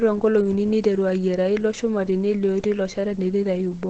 nkolong'I unii neiteru ayiara ilo chumati nelioyu teiloshata teneitayui